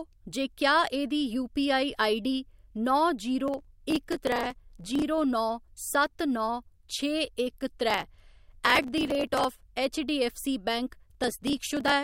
जे क्या एह्‌‌दी UPI ID नौ जीरो इक त्रैऽ जीरो नौ सत्त नौ छे इक त्रैऽ at the rate of HDFC bank तस्दीकशुदा